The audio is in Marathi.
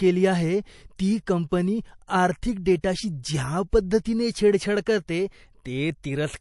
केली आहे ती कंपनी आर्थिक डेटाशी ज्या पद्धतीने छेडछाड करते ते